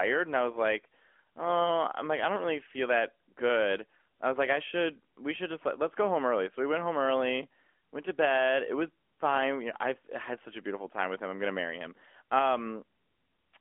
tired, and I was like, oh, I'm like I don't really feel that good. I was like I should we should just let, let's go home early. So we went home early, went to bed. It was fine. i had such a beautiful time with him. I'm gonna marry him. Um,